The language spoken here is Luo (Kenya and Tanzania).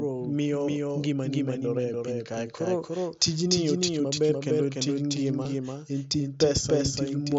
koro miyo ngimani medore e piny kae. Koro tijni otich maber kendo otij ngima, en tij pesa, en tij mwandu